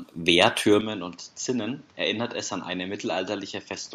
Wehrtürmen und Zinnen erinnert es an eine mittelalterliche Festung.